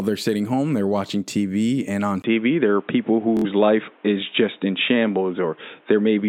they're sitting home, they're watching TV. And on TV, there are people whose life is just in shambles, or there may be